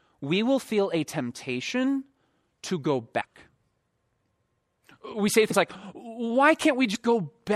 we will feel a temptation to go back. We say things like, why can't we just go